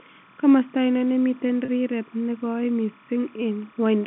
Komosto ainon nemiten rireet negoi misiing' eng' ng'wonyduni